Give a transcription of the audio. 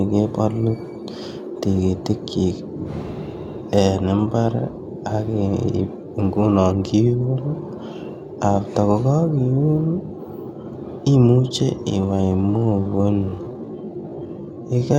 kebalu tigitikchik en imbar aitya iun after gogagiun imuche iwaii muogoini aitya